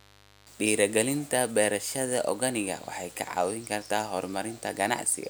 Dhiirigelinta beerashada organic waxay ka caawisaa horumarinta ganacsiga.